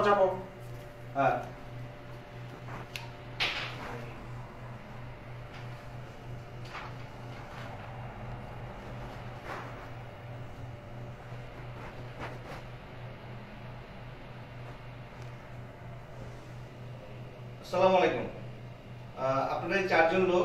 চাপো হ্যাঁ আসসালামু আলাইকুম আপনারা এই চারজন লোক